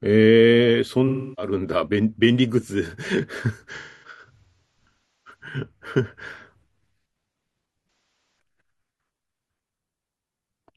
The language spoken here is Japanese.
えー、そんるんだ。便、便利グッズ。